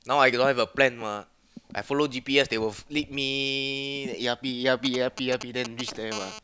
now I cannot have a plan mah I follow G_P_S they will lead me the E_R_P E_R_P E_R_P E_R_P then reach there mah